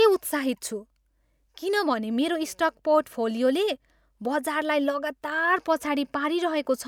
उत्साहित छु किनभने मेरो स्टक पोर्टफोलियोले बजारलाई लगातार पछाडि पारिरहेको